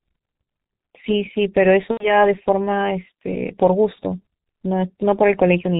Sí, sí, pero eso ya de forma, este, por gusto, no, no por el colegio ni